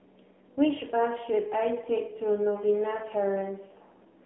which bus should I take to Novena Terrace